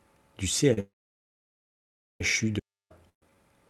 du CHU de